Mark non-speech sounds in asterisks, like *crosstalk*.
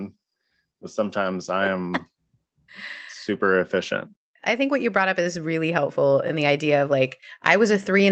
but sometimes I am *laughs* super efficient. I think what you brought up is really helpful in the idea of like I was a three in a